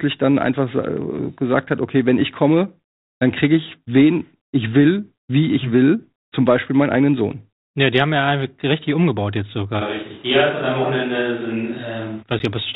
dann einfach äh, gesagt hat, okay, wenn ich komme, dann kriege ich, wen ich will, wie ich will, zum Beispiel meinen eigenen Sohn. Ja, die haben ja richtig umgebaut jetzt sogar richtig. Diaz hat am Wochenende sind, ähm, weiß ich, ob es